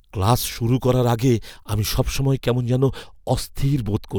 class শুরু করার আগে আমি সবসময় কেমন যেন অস্থির বোধ